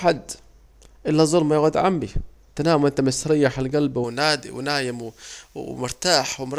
حد، الا الظلم يا واد عمي، تنام وانت مستريح الجلب وتنام وانت مستريح